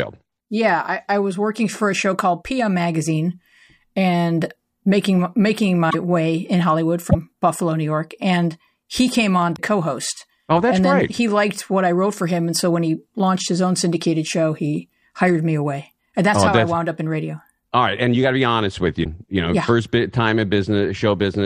show. Yeah. I, I was working for a show called Pia Magazine and making, making my way in Hollywood from Buffalo, New York. And he came on co host. Oh, that's and then right. He liked what I wrote for him. And so when he launched his own syndicated show, he hired me away. And that's oh, how that's... I wound up in radio. All right, and you got to be honest with you. And you know, yeah. first bit time in business, show business,